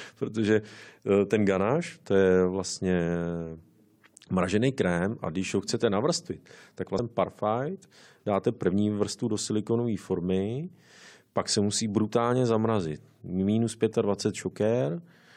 Protože eh, ten ganáš, to je vlastně mražený krém a když ho chcete navrstvit, tak vlastně ten parfait, dáte první vrstu do silikonové formy, pak se musí brutálně zamrazit. Minus 25 šokér